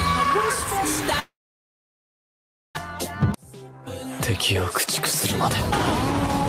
記を駆逐するまで。